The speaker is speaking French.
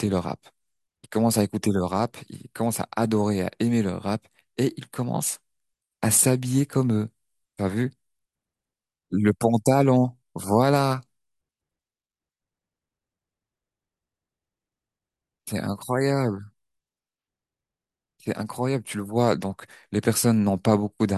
le rap. Il commence à écouter le rap, il commence à adorer, à aimer le rap, et il commence à s'habiller comme eux. T'as vu? Le pantalon, voilà, c'est incroyable. C'est incroyable, tu le vois. Donc, les personnes n'ont pas beaucoup